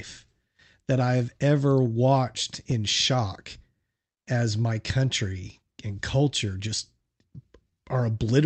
that I've ever watched in shock as my country and culture just are